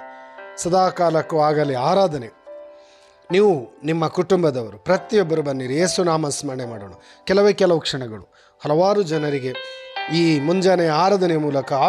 ಸದಾಕಾಲಕ್ಕೂ ಆಗಲಿ ಆರಾಧನೆ ನೀವು ನಿಮ್ಮ ಕುಟುಂಬದವರು ಪ್ರತಿಯೊಬ್ಬರು ಬನ್ನಿರಿ ಯೇಸು ನಾಮ ಸ್ಮರಣೆ ಮಾಡೋಣ ಕೆಲವೇ ಕೆಲವು ಕ್ಷಣಗಳು ಹಲವಾರು ಜನರಿಗೆ ಈ ಮುಂಜಾನೆ ಆರಾಧನೆ ಮೂಲಕ